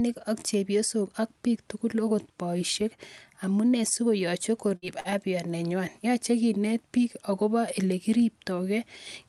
ak chepyosok ak biik tugul akot boishek, amune sikoyoche korib apya nenywan. Yache kinet biik akobo ele kiribtoige,